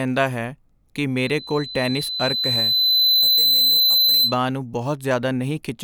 ਕਹਿੰਦਾ ਹੈ ਕਿ ਮੇਰੇ ਕੋਲ ਟੈਨਿਸ ਅਰਕ ਹੈ ਅਤੇ ਮੈਨੂੰ ਆਪਣੀ ਬਾਂਹ ਨੂੰ ਬਹੁਤ ਜ਼ਿਆਦਾ ਨਹੀਂ ਖਿੱਚਣਾ